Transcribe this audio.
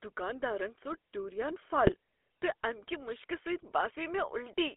دکاندارن ژوٚٹ ڈوریان پھل تہٕ امہ کہ مشکہ سٕتۍ باسیٛیہ مےٚ الٹی۔